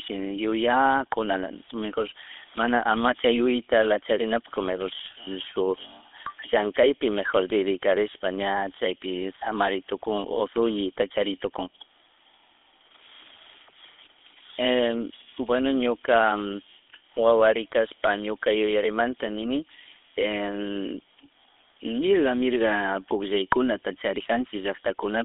yuyakunala mejor, mana ama chay yuyatala charinapuk mejor, shuk llankaypi mejor dedicarishpa ña chaypi shamaritukun o suñuyta charintatukun. Bueno ñuka wawari kashpa ñuka yuyarimanta nini, mirga, mirga pugllaykunata charijanchik llacktakunapi